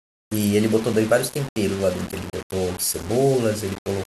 E ele botou daí vários temperos lá dentro. Ele botou cebolas, ele